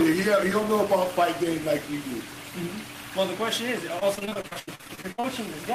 He, he don't know about fight game like you do. Mm-hmm. Well, the question is also another question. If you're coaching this